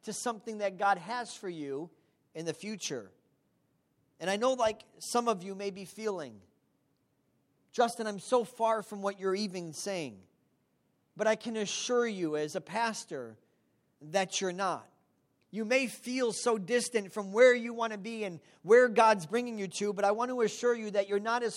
to something that God has for you in the future. And I know, like some of you may be feeling, Justin, I'm so far from what you're even saying. But I can assure you, as a pastor, that you're not. You may feel so distant from where you want to be and where God's bringing you to, but I want to assure you that you're not as